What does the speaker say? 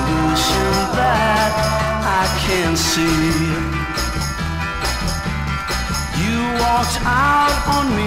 solution that I can see. You walked out on me